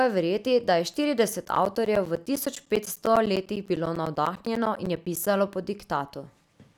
je verjeti da je štirideset avtorjev v tisočpetsto letih bilo navdahnjeno in je pisalo po diktatu.